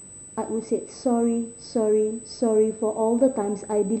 I would say sorry sorry sorry for all the times I did